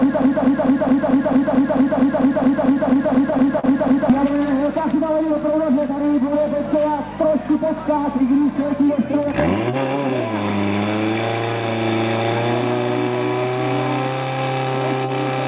Vyjadrujeme Hilka Šumalový do provozu, tady bude Bčko trošku počkat, i když velký je